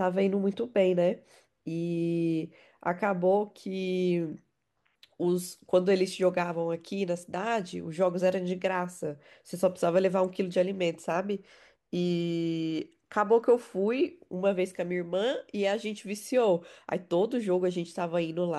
tava indo muito bem, né? E acabou que os, quando eles jogavam aqui na cidade, os jogos eram de graça. Você só precisava levar um quilo de alimento, sabe? E acabou que eu fui uma vez com a minha irmã e a gente viciou. Aí todo jogo a gente tava indo